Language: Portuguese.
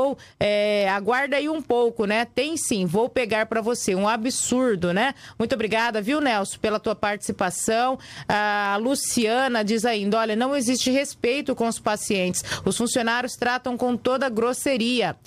é, aguarda aí um pouco, né? Tem sim, vou pegar para você. Um absurdo, né? Muito obrigada, viu, Nelson, pela tua participação. A ah, Luci Ana diz ainda: olha, não existe respeito com os pacientes. Os funcionários tratam com toda grosseria.